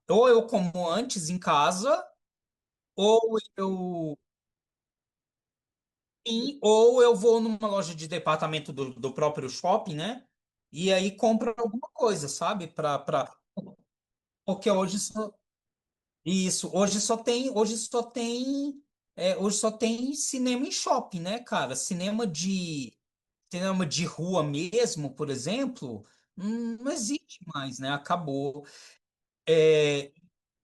ou eu como antes em casa, ou eu, sim, ou eu vou numa loja de departamento do, do próprio shopping, né? E aí compro alguma coisa, sabe? Pra, pra, porque hoje só, isso, hoje só tem, hoje só tem, é, hoje só tem cinema em shopping, né, cara? Cinema de, cinema de rua mesmo, por exemplo, hum, não existe mais, né? Acabou. É,